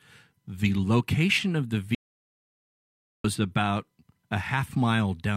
the location of the was about a half mile down